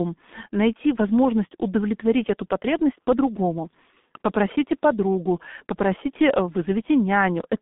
найти возможность удовлетворить эту потребность по-другому. Попросите подругу, попросите, э, вызовите няню. Это